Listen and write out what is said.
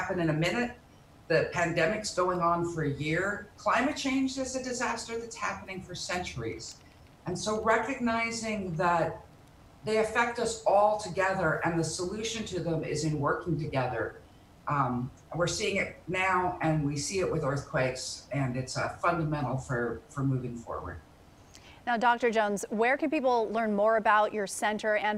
happen in a minute the pandemic's going on for a year climate change is a disaster that's happening for centuries and so recognizing that they affect us all together and the solution to them is in working together um, we're seeing it now, and we see it with earthquakes, and it's a fundamental for, for moving forward. Now, Dr. Jones, where can people learn more about your center and